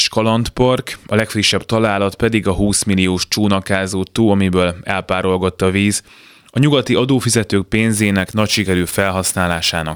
kalandpark, a legfrissebb találat pedig a 20 milliós csónakázó tó, amiből elpárolgott a víz, a nyugati adófizetők pénzének nagy sikerű felhasználásának